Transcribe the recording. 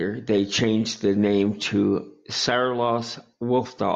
they changed the name to "Saarloos Wolfdog".